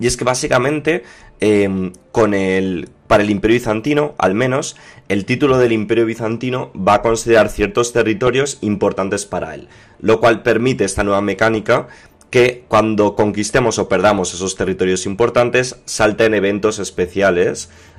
Y es que básicamente em, con, el, para el Imperio Bizantino, al menos, el título del Imperio Bizantino va a considerar ciertos territorios importantes para él, lo cual permite esta nueva mecánica que cuando conquistemos o perdamos esos territorios importantes, salten eventos especiales